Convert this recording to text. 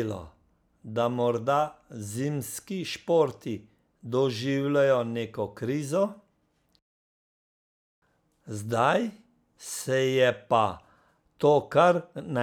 da morda zimski športi doživljajo neko krizo, zdaj se je pa to kar